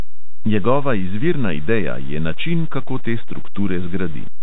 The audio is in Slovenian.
Njegova izvirna ideja je način, kako te strukture zgradi.